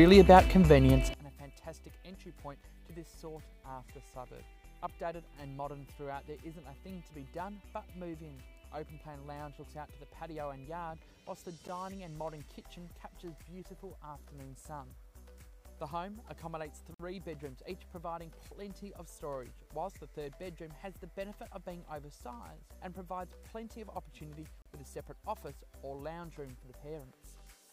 really about convenience and a fantastic entry point to this sought after suburb. Updated and modern throughout, there isn't a thing to be done but move in. Open plan lounge looks out to the patio and yard, whilst the dining and modern kitchen captures beautiful afternoon sun. The home accommodates three bedrooms, each providing plenty of storage, whilst the third bedroom has the benefit of being oversized and provides plenty of opportunity with a separate office or lounge room for the parents.